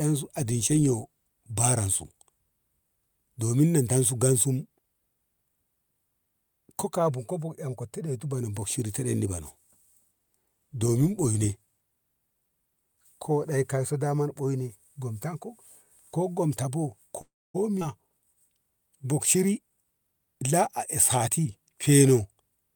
dam su adanshin yo baran su domin na dan su gamsu ko kabu ko buk en ku deni bono domin ɓoi ne ko ɗai kaiso kano ɓoine gomtanko ko gamto bu ko miya bokshiri la a esa ti feno